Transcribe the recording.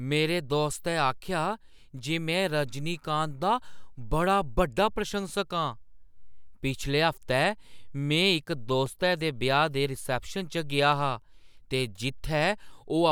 मेरे दोस्तै आखेआ जे में रजनीकांत दा बड़ा बड्डा प्रशंसक आं। "पिछले हफ्तै, में इक दोस्तै दे ब्याह् दे रिसेप्शन च गेआ हा ते जित्थै ओह्